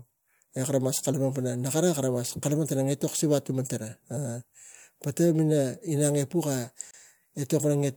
e kara mas kalapang pana nakara mas kalapang pana etok siva tuman tara pata mina minang e puk e etok pana